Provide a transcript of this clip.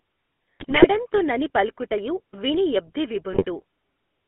నడఁతు నని పల్కుటయు విని యబ్ధివిభుఁడు